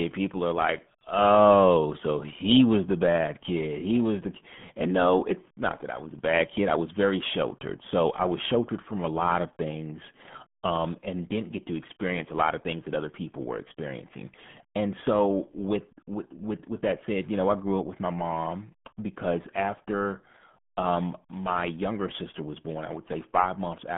people are like, oh, so he was the bad kid. He was the. And no, it's not that I was a bad kid. I was very sheltered. So I was sheltered from a lot of things. Um, and didn't get to experience a lot of things that other people were experiencing, and so with with with with that said, you know, I grew up with my mom because after um, my younger sister was born. I would say five months